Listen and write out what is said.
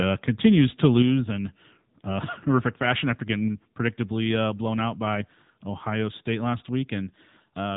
uh, continues to lose in uh, horrific fashion after getting predictably uh, blown out by Ohio State last week. And uh,